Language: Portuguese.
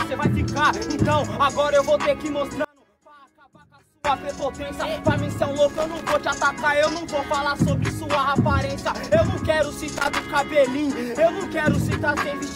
você vai ficar. Então agora eu vou ter que ir mostrando pra acabar com a sua prepotência. Pra mim, é um louco, eu não vou te atacar, eu não vou falar sobre sua aparência. Eu não quero citar do cabelinho, eu não quero citar sem